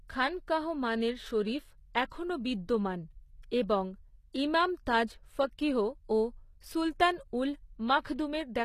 খানকাহ মানের শরীফ এখনও বিদ্যমান এবং ইমাম তাজ ফকীহ ও সুলতান উল মাখদূমের